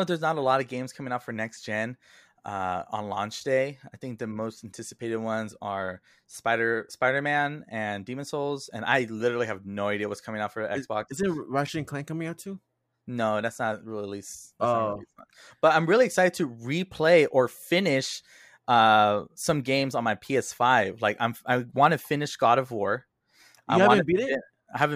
there's not a lot of games coming out for next gen uh, on launch day. I think the most anticipated ones are Spider Spider Man and Demon's Souls, and I literally have no idea what's coming out for Xbox. Is, is it Russian Clan coming out too? No, that's not really That's oh. but I'm really excited to replay or finish uh, some games on my PS5. Like I'm, I want to finish God of War. You I haven't beat it? it? I haven't